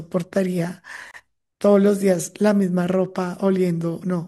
soportaría todos los días la misma ropa oliendo, no,